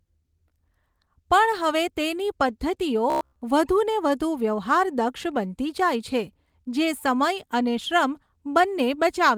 પણ હવે તેની પદ્ધતિઓ વધુને વધુ વ્યવહારદક્ષ બનતી જાય છે, જે સમય અને શ્રમ બંને બચાવે